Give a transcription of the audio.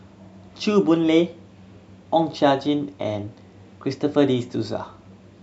Chew Boon Lay Oon Cha Gee and Christopher De Souza